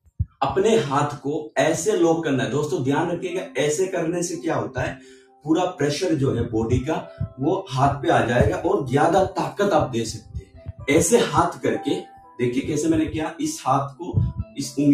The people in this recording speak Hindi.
अपने हाथ को ऐसे लॉक करना है दोस्तों ध्यान रखिएगा ऐसे करने से क्या होता है पूरा प्रेशर जो है बॉडी का वो हाथ पे आ जाएगा और ज्यादा ताकत आप दे सकते हैं ऐसे हाथ करके देखिए कैसे मैंने किया इस हाथ को इस